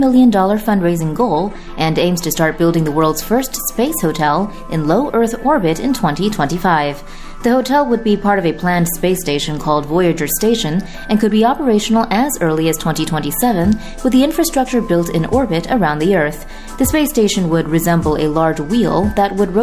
million fundraising goal and aims to start building the world's first space hotel in low Earth orbit in 2025. The hotel would be part of a planned space station called Voyager Station and could be operational as early as 2027 with the infrastructure built in orbit around the Earth. The space station would resemble a large wheel that would